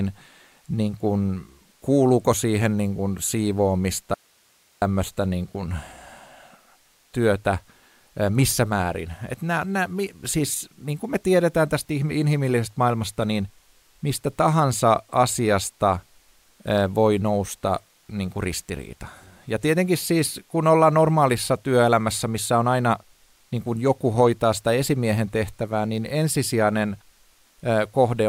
niin kuin, kuuluuko siihen niin kuin siivoamista tämmöistä niin kuin työtä äh, missä määrin. Et nää, nää, mi, siis niin kuin me tiedetään tästä inhimillisestä maailmasta, niin mistä tahansa asiasta äh, voi nousta niin kuin ristiriita. Ja tietenkin siis, kun ollaan normaalissa työelämässä, missä on aina niin kuin joku hoitaa sitä esimiehen tehtävää, niin ensisijainen kohde